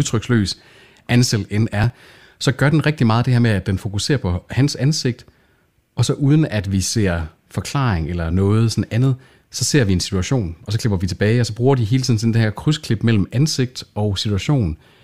udtryksløs Ansel end er, så gør den rigtig meget det her med, at den fokuserer på hans ansigt, og så uden at vi ser forklaring eller noget sådan andet, så ser vi en situation, og så klipper vi tilbage, og så bruger de hele tiden sådan det her krydsklip mellem ansigt og situation,